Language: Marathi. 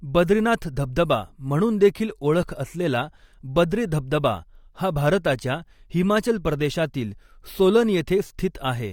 बद्रीनाथ धबधबा म्हणूनदेखील ओळख असलेला बद्री धबधबा हा भारताच्या हिमाचल प्रदेशातील सोलन येथे स्थित आहे.